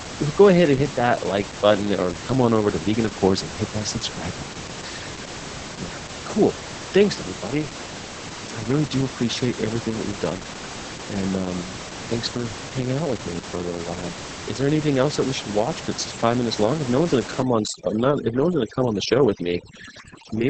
go ahead and hit that like button or come on over to vegan of course and hit that subscribe button yeah cool thanks everybody i really do appreciate everything that you've done and um, thanks for hanging out with me for a little while. Is there anything else that we should watch that's five minutes long? If no one's going to come on, uh, not if no one's going to come on the show with me, maybe